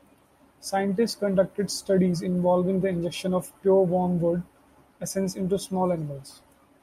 Scientists conducted studies involving the injection of pure wormwood essence into small animals.